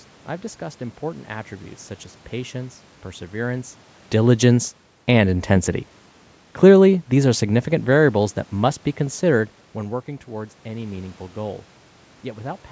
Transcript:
I've discussed important attributes such as patience, perseverance, diligence, and intensity. Clearly, these are significant variables that must be considered when working towards any meaningful goal. Yet without